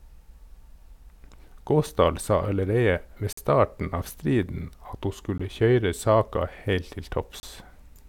Gåsdal sa allereie ved starten av striden at ho skulle køyre saka heilt til topps.